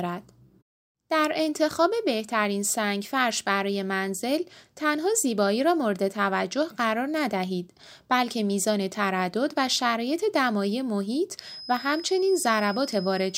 در انتخاب بهترین سنگ فرش برای منزل، تنها زیبایی را مورد توجه قرار ندهید، بلکه میزان تردد و شرایط دمایی محیط و همچنین ضربات وارد